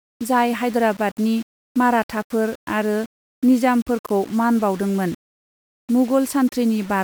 जाय हाइदराबादनि माराठाफोर आरो निजामफोरखौ मान बाउदोंमोन, मुगल सान्थ्रिनि